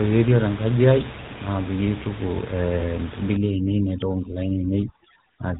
oloirerio te nkaji ai naa peyie aituku impirbili ainei, naitau nkilani ainei